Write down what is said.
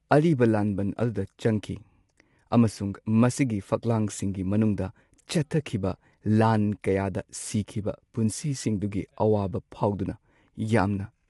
ꯑꯔꯤꯕ ꯂꯥꯟꯕꯟ ꯑꯗꯨꯗ ꯆꯪꯈꯤ ꯑꯃꯁꯨꯡ ꯃꯁꯤꯒꯤ ꯐꯛꯂꯥꯡꯁꯤꯡꯒꯤ ꯃꯅꯨꯡꯗ ꯆꯠꯊꯈꯤꯕ ꯂꯥꯟ ꯀꯌꯥꯗ ꯁꯤꯈꯤꯕ ꯄꯨꯟꯁꯤꯁꯤꯡꯗꯨꯒꯤ ꯑꯋꯥꯕ ꯐꯥꯎꯗꯨꯅ ꯌꯥꯝꯅ